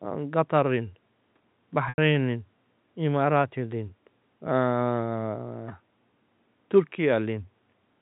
qatarin, baharainin, imaratilin, turkialin,